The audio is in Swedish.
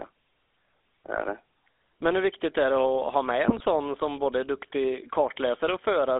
Det är det. Men hur viktigt är det att ha med en sån som både är duktig kartläsare och förare